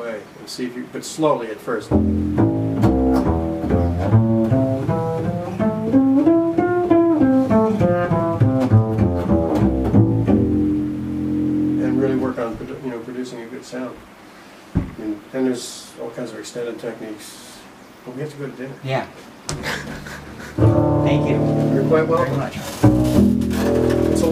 way and see if you, but slowly at first. And really work on, you know, producing a good sound. And then there's all kinds of extended techniques, but we have to go to dinner. Yeah. Thank you. You're quite welcome. Very much. It's a